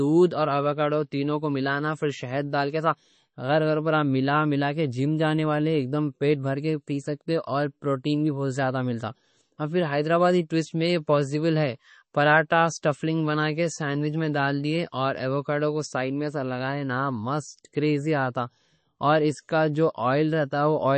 دودھ اور ایووکاڈو تینوں ملا کے، پھر شہد ڈال کے، گھر گھر پورا ملا کے جم جانے والا۔ اکدم پیٹ بھر کے پی سکتے اور پروٹین بھی بہت زیادہ ملتا۔ اور پھر حیدرآبادی ٹویسٹ میں یہ پوسیبل ہے، پراتھا اسٹفنگ بنا کے سینڈوِچ میں ڈال دیئے اور ایووکاڈو کو سائیڈ میں سا لگائے نا، مست کریزی آتا۔ اور اس کا جو آئل رہتا وہ